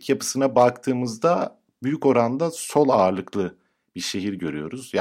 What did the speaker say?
yapısına baktığımızda büyük oranda sol ağırlıklı bir şehir görüyoruz.